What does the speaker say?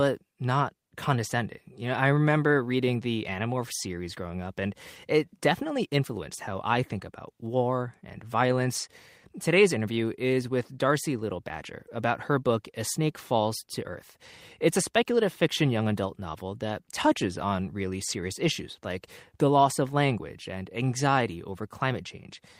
but not condescending. You know, I remember reading the Animorph series growing up, and it definitely influenced how I think about war and violence. Today's interview is with Darcie Little Badger about her book A Snake Falls to Earth. It's a speculative fiction young adult novel that touches on really serious issues like the loss of language and anxiety over climate change.